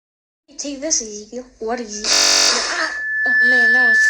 take this, Ezekiel. What, Ezekiel? Ah! Oh man, that was fun.